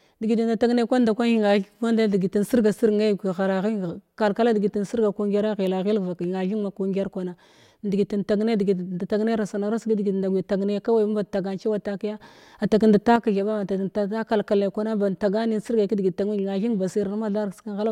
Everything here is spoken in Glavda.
degit kwanda tag ne nda kwa thenathing tag me the degit inda sirga sing kalkal degit in sirga sirg bai kwan nda kwi kawai in ba tagan cewa taki a tag in ta kalaba matak inda ta kalkal ne kwana ban tagani in sirgai ma thar kaskai in ghala